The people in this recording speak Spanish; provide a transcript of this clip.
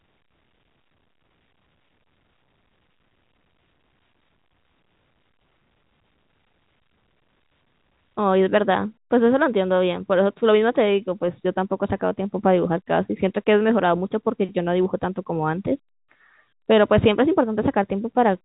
Oh, y es verdad. Pues eso lo entiendo bien. Por eso tú lo mismo te digo, pues yo tampoco he sacado tiempo para dibujar casi. Siento que he mejorado mucho porque yo no dibujo tanto como antes. Pero pues siempre es importante sacar tiempo para,